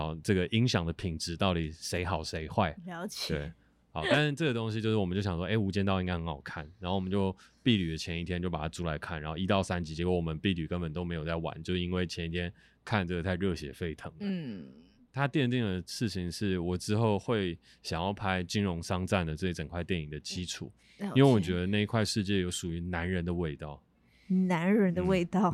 讨这个音响的品质到底谁好谁坏。了解。好，但是这个东西就是，我们就想说，哎，《无间道》应该很好看，然后我们就避旅的前一天就把它租来看，然后一到三集，结果我们避旅根本都没有在玩，就因为前一天看个太热血沸腾了。嗯，它奠定的事情是我之后会想要拍金融商战的这一整块电影的基础，因为我觉得那一块世界有属于男人的味道，男人的味道，